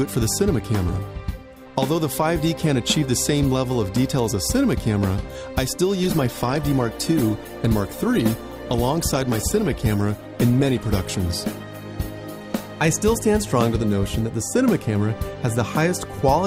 it for the cinema camera. Although the 5D can't achieve the same level of detail as a cinema camera, I still use my 5D Mark II and Mark III alongside my cinema camera in many productions. I still stand strong to the notion that the cinema camera has the highest quality